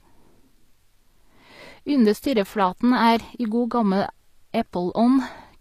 Under styreflaten er , i god gammel Apple-ånd ,